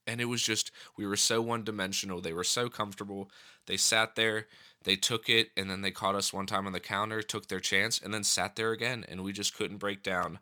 And it was just, we were so one dimensional. They were so comfortable. They sat there, they took it, and then they caught us one time on the counter, took their chance, and then sat there again. And we just couldn't break down.